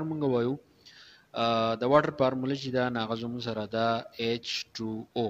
موږ وایو د واټر فارموله چې دا ناغه زموږ سره دا H2O